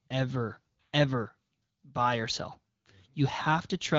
ever ever buy or sell. You have to trust